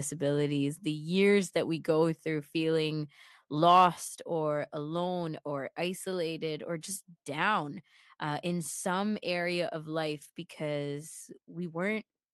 disabilities, the years that we go through feeling lost or alone or isolated or just down uh, in some area of life because we weren't